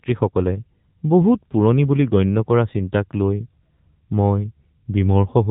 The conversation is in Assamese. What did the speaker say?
বহুত পুৰণি বুলি গণ্য কৰা চিন্তাক লৈ মই বিমৰ্ষ